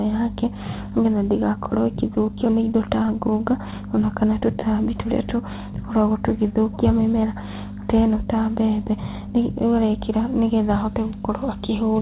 yake, nĩgetha ndĩgakorwo ĩkĩthũkio nĩ indo ta ngũga, ona kana tũtambi tũrĩa tũkoragwo tũgĩthũkia mĩmera ta ĩno ta mbembe, rĩu arekĩra nĩgetha ahote gũkorwo akĩhũra